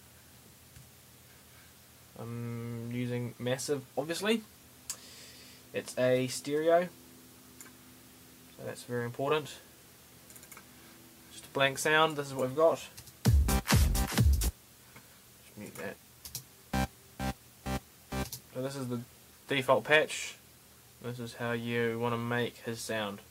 I'm using Massive, obviously. It's a stereo, so that's very important. Just a blank sound, this is what we've got. Just mute that. So this is the default patch. This is how you want to make his sound.